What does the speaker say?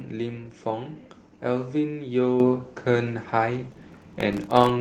Lip Fong Alvin Yeo Khirn Hai and Ong